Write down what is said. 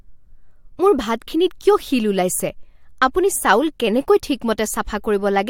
মোৰ ভাতখিনিত কিয় শিল ওলাইছে? আপুনি চাউল কেনেকৈ ঠিকমতে চাফা কৰিব